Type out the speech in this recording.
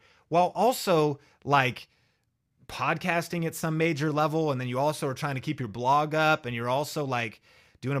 while also like podcasting at some major level. And then you also are trying to keep your blog up and you're also like doing a